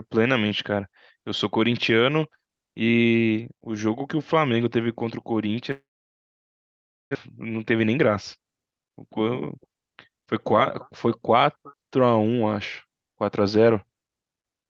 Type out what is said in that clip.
plenamente, cara. Eu sou corintiano e o jogo que o Flamengo teve contra o Corinthians, não teve nem graça. Foi quatro foi 4 a um acho. quatro a zero,